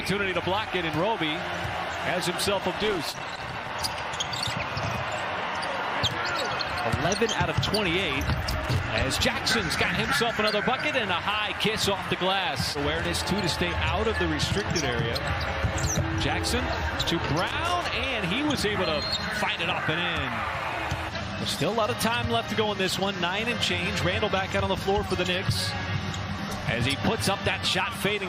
opportunity to block it, and Roby has himself a deuce. 11 out of 28. As Jackson's got himself another bucket and a high kiss off the glass. Awareness, too, to stay out of the restricted area. Jackson to Brown, and he was able to fight it up and in. There's still a lot of time left to go in this one. Nine and change. Randle back out on the floor for the Knicks. As he puts up that shot fading